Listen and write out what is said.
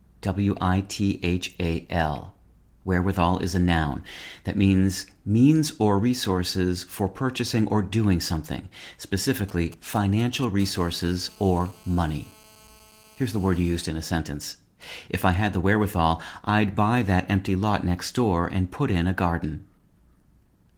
W I T H A L. Wherewithal is a noun that means means or resources for purchasing or doing something, specifically financial resources or money. Here's the word used in a sentence. If I had the wherewithal, I'd buy that empty lot next door and put in a garden.